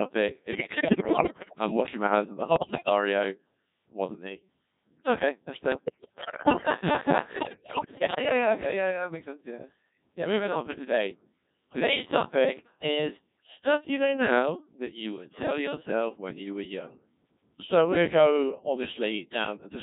topic. If it goes wrong, I'm washing my hands of the whole scenario. Wasn't me. Okay, that's fair. You're like, yeah, yeah, okay, yeah, yeah, that makes sense. Yeah. Yep. Moving on for today. Today's topic is stuff you know now that you would tell yourself when you were young. So we're going to go obviously down a